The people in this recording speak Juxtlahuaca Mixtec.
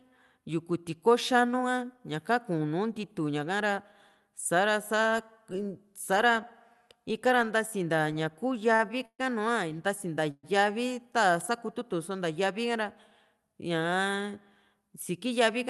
yuku tiko xanu ka ñaka kuu nuu ntituña ha´ra sa sa´ra ikara ntasinta ñaku yavi ha nua ntasinta yavi ta sakutu tuu sonta yavii ka ra ñaa siki yavi